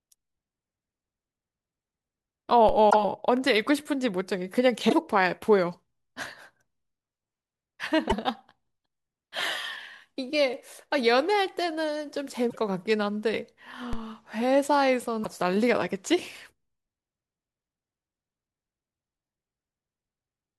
어, 어, 어, 언제 읽고 싶은지 못 정해. 그냥 계속 봐야, 보여. 이게, 아, 연애할 때는 좀 재밌을 것 같긴 한데, 아, 회사에서는 아주 난리가 나겠지?